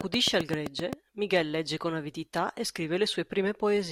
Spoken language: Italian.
accudisce al gregge, Miguel legge con avidità e scrive le sue prime poesie.